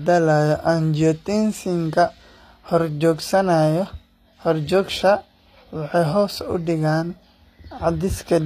badalaa Angiotensinka horjoogayaasha waxay hoos u dhigaan cadaadiska